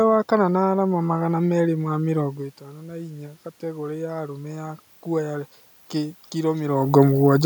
wa kana na arama magana merĩ ma mĩrongo itano na inya kategore ya arũme ya kuoya kiro mĩrongo mũgwaja